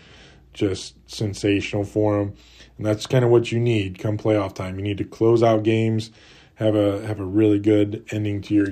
just sensational for them and that's kind of what you need come playoff time. You need to close out games, have a have a really good ending to your